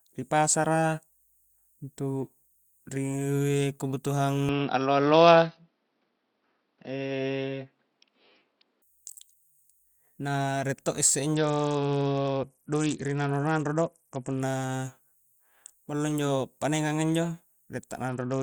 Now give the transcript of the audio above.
ri pasara untuk ri kebutuhan allo-alloa na rie to isse injo doik ri nanro-nanro do ka punna ballo injo panengang a injo rie ta nanro